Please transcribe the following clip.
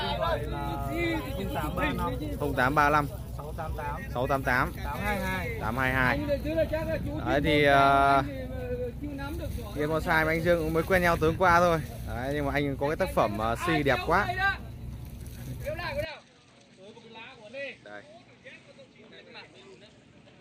Điện thoại là 0835 688 688 822 822. Đấy thì uh, ờ, Game sai, và anh Dương cũng mới quen nhau tối qua thôi. Đấy, nhưng mà anh có cái tác phẩm uh, si đẹp quá. Đây.